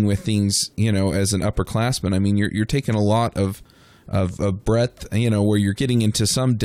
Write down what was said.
with things, you know, as an upperclassman, I mean, you're you're taking a lot of of, of breadth, you know, where you're getting into some